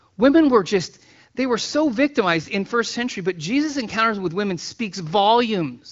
Women were just, they were so victimized in first century, but Jesus' encounters with women speaks volumes